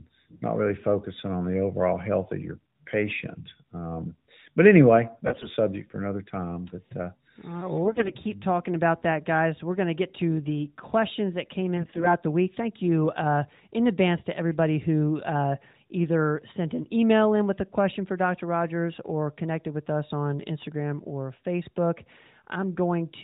not really focusing on the overall health of your patient. Um, but anyway, that's a subject for another time. But uh, right, well, we're going to keep talking about that, guys. We're going to get to the questions that came in throughout the week. Thank you uh, in advance to everybody who uh, either sent an email in with a question for Dr. Rogers or connected with us on Instagram or Facebook. I'm going